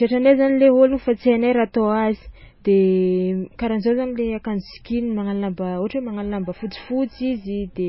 tratranay zany le ôlogno fa tsy hainay raha atao azy de karahan-jao zany le akanjo sikininy magnano lamba ohatra hoe magnano lamba fotsifotsy izy de